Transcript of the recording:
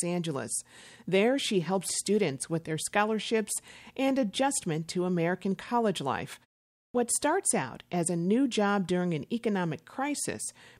Angeles. There, she helps students with their scholarships and adjustment to American college life. what starts out as a new job during an economic crisis